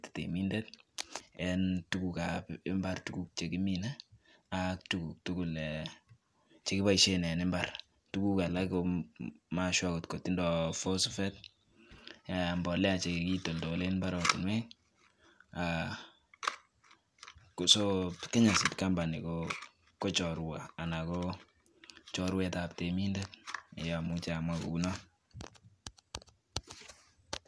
temindet en tugukab imbar tuguk chekimine ak tuguk tugul eh chekiboishien en imbar tuguk alak ko mashua tindoo phosphate chekitoldolen imbarenik uh so Kenya seed company ko chorwa anan kochorwetab temindet amuchi amwaa kou non.